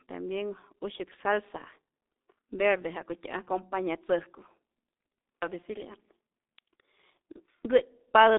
tambien usyäk salsa verde ja'kutyä acompañatzäjku, nhkä'tpatä